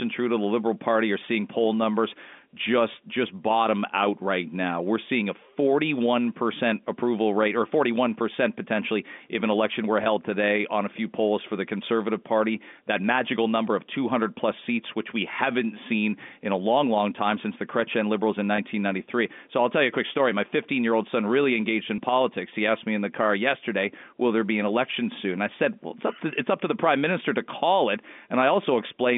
Trudeau, the Liberal Party, are seeing poll numbers just just bottom out right now. We're seeing a 41% approval rate or 41% potentially if an election were held today on a few polls for the Conservative Party. That magical number of 200 plus seats, which we haven't seen in a long, long time since the Chrétien liberals in 1993. So I'll tell you a quick story. My 15 year old son really engaged in politics. He asked me in the car yesterday, "Will there be an election soon?" I said, "Well, it's up to it's up to the prime minister to call it." And I also explained